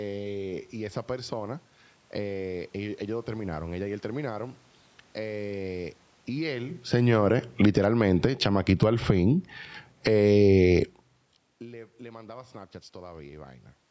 eh, y esa persona, eh, ellos, terminaron, ella y él terminaron. Eh, y él, señores, literalmente, chamaquito al fin, le, le mandaba Snapchats todavía y vaina.